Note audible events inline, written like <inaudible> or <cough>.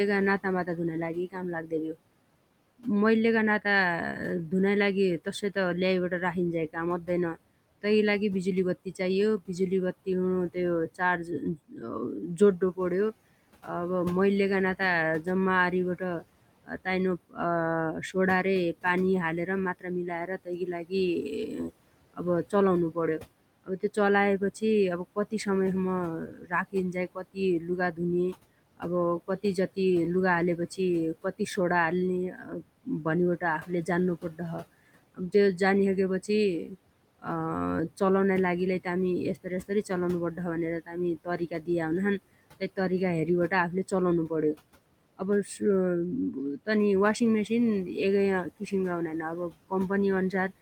नातामाता धुनाइ लागि काम लाग्देभ्यो । मैल्लेगा नाता धुनाइ लागि तस्सै त ल्याइबट राखिन्झाइ काम अद्दैन । तैगी लागि विजुली बत्ती चाइयो । बिजुली बत्तीउणो त्यो चार्ज <hesitation> जोड्डोपण्यो । अब मैल्लेगा नाता जम्मा अरिबट ताइनो <hesitation> सोडा रे पानी हालेर मात्रा मिलाएर तैगी लागि <hesitation> अब चलाउनुपण्यो । अब त्यो चलाएपछि अब कति समयसम्म <hesitation> राखिन्झाइ कति लुगा धुने अब कतिजति लुगा हालेपछि कति सोडा हाल्ने <hesitation> भनिबट आफुले जान्नो पड्डोछ । त्यो जानिसगेपछि <hesitation> चलाउनाइ लागि लै तामि यस्तरी यस्तरी चलाउनु पड्डोछ भनेर तामी तरिका दिया हुनाछन् । तै तरिका हेरीबट आफुले चलाउनुपण्यो । अब <hesitation> तनि वासिङ मेसिन एगै अना किसिमगा हुनाइन । कम्पनी अन्सार